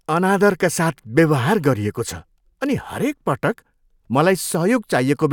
अनादरका साथ व्यवहार गरिएको छ अनि हरेक पटक मलाई सहयोग चाहिएको